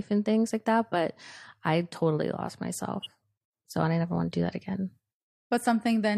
and things like that. But I totally lost myself. So, and I never want to do that again. What's something then